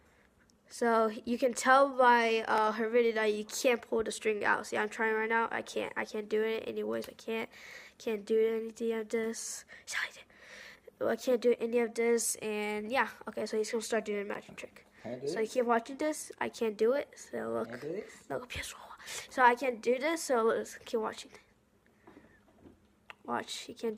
So you can tell by uh, her video that you can't pull the string out. See, I'm trying right now. I can't. I can't do it anyways. I can't. Can't do anything of this. I can't do any of this. And yeah. Okay. So he's gonna start doing a magic trick. So you keep watching this. I can't do it. So look. Look. So I can't do this. So let's keep watching. Watch. He can't